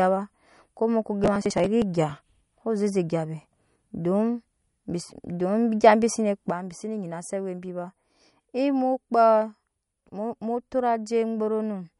be komu gema se shari gya don bise gya bi sene kpaa bise ne nyina se awɛ bi ba emu kpe mu tot ajei gburunum